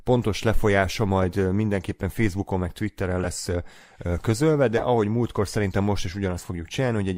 pontos lefolyása majd mindenképpen Facebookon, meg Twitteren lesz közölve, de ahogy múltkor szerintem most is ugyanazt fogjuk csinálni, hogy egy